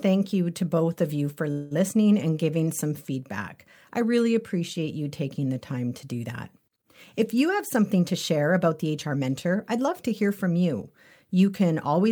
thank you to both of you for listening and giving some feedback. I really appreciate you taking the time to do that. If you have something to share about the HR Mentor, I'd love to hear from you. You can always